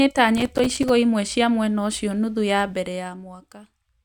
nĩtanyĩtwo icigio imwe cĩa mwena ũcio nuthu ya mbere ya mwaka